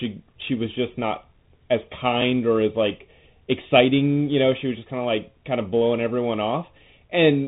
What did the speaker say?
she she was just not as kind or as like exciting, you know, she was just kind of like kind of blowing everyone off and